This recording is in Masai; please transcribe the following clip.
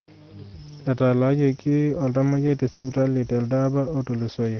Etaalayioki oltamoyiai te sipitali teldaapa otulusoyie.